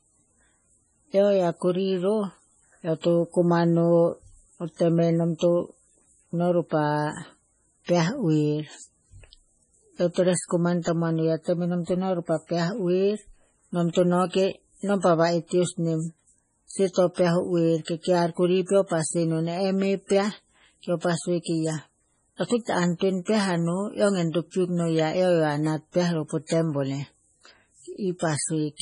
Eo e a roh eo to koman no tem enom to no rona pa peah oer. Eo to res koman tamuan no ya, tem enom to no ro pa peah oer. Nom to no ke nom pa va eteos nem, se to peah oer, ke kear kori peo pa sue non, e eh meh peah. Keo pa sue kei ya, eo to ikta antoen peah no, eo gen to piuk no ya eo anat peah roh po tem boneh. I pa sue